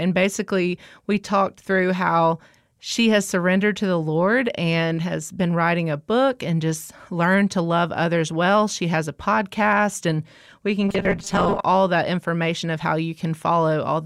And basically, we talked through how she has surrendered to the Lord and has been writing a book and just learned to love others well. She has a podcast, and we can get her to tell all that information of how you can follow all